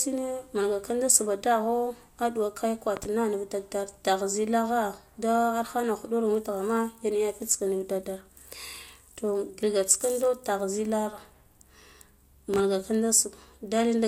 tsine manga ka kinda subho dagho aɗuwa kaya akwatina aiva dedar tagha zilakha ndi ar khana khuɗur witgheme yan yafita kana nuf dade to a gigalats kindo tagh zilaro manga kindu subho dalda